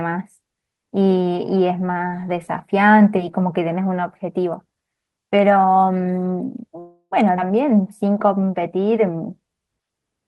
demás y, y es más desafiante y como que tienes un objetivo. Pero mm, bueno, también sin competir mm,